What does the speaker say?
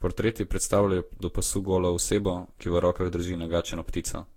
Portreti predstavljajo do pasu golo osebo, ki v rokah drži nagačeno ptico.